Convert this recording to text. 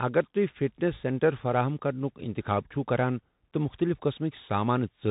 اگر تُہۍ fitness centre فراہم کرنُک اِنتِخاب چھِو کران تہٕ مختلف قٕسمٕک سامان